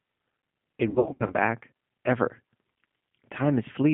It won't come back, ever. Time is fleeting.